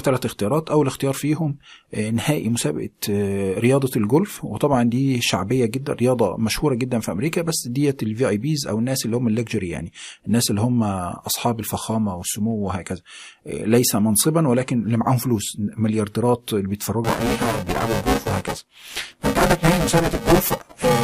ثلاث اختيارات اول اختيار فيهم آه، نهائي مسابقه آه، رياضه الجولف وطبعا دي شعبيه جدا رياضه مشهوره جدا في امريكا بس ديت الفي اي بيز او الناس اللي هم اللكجري يعني الناس اللي هم اصحاب الفخامه والسمو وهكذا ليس منصبا ولكن اللي معاهم فلوس مليارديرات اللي بيتفرجوا عليها بيلعبوا الجولف وهكذا فانت عندك نهائي مسابقه الجولف آه،